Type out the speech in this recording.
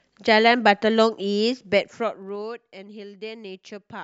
Jalan Batalong East Bedford Road and Nature Park